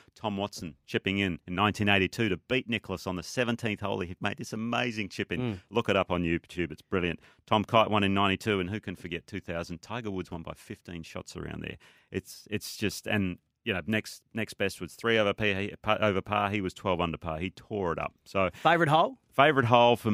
Tom Watson chipping in in 1982 to beat Nicklaus on the 17th hole. He made this amazing chip in. Mm. Look it up on YouTube. It's brilliant. Tom Kite won in 92, and who can forget 2000? Tiger Woods won by 15 shots around there. It's it's just and you know, next next best was three over par, over par. He was twelve under par. He tore it up. So favorite hole? Favorite hole for